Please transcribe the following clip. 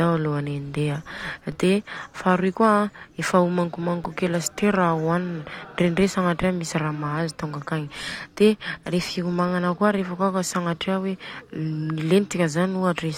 Zao alohany andeha. De faharoy kôa an defa omankomagniko akeo lesteo i rah hoanina. Ndrendre sagnatria misy ra mahazo tonga akegny, de le fiomagnana kôa sagnatria hoe milentika zany i